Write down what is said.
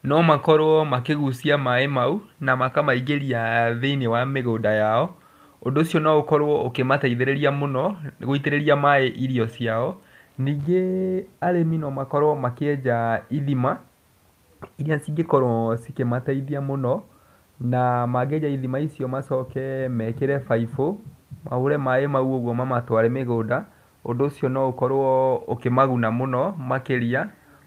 no makorwo makĩgucia maĩ mau, na makamaingĩria thĩinĩ wa mĩgũnda yao, ũndũ ũcio no ũkorwo ũkĩmateithĩrĩria mũno gũitĩrĩria maĩ irio ciao, ningĩ arĩmi no makorwo makĩenja ithima, iria cingĩkorwo ikĩmateithia mũno, na mangĩenja ithima icio macoke mekĩre baibũ, mahũre maĩ macio ũguo mamatware mũgũnda ũndũ ũcio no ũKorwo ũkĩmaguna mũno makĩria,